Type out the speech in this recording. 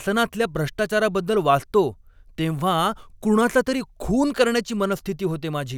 शासनातल्या भ्रष्टाचाराबद्दल वाचतो तेव्हा कुणाचा तरी खून करण्याची मनःस्थिती होते माझी.